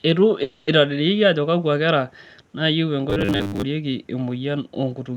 Eitu etadedeyieki ajo kakua kera naayieu enkoitoi naiboorieki emoyian oonkutukie.